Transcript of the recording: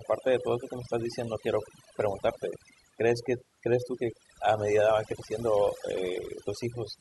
aparte de todo eso que me estás diciendo, quiero preguntarte, ¿crees que, crees tú que a medida van creciendo eh, los hijos,